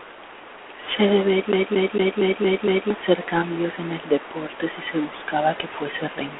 Se deberían hacer cambios en el deporte si se buscaba que fuese